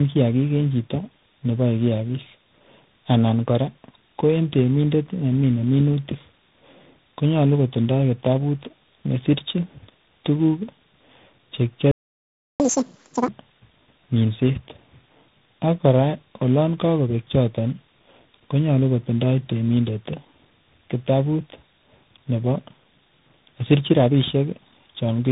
kiagik en chito ne baei kiagik anan kora ko en temindet nemine minutik ko nyolu kotindoi kitabut ne sirchin tuguk Che kialisien chebo minset ak kora olon kagobek choton ko nyolu kotindoi temindet kitabut chon